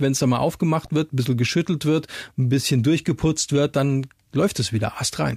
Wenn es dann mal aufgemacht wird, ein bisschen geschüttelt wird, ein bisschen durchgeputzt wird, dann läuft es wieder astrein.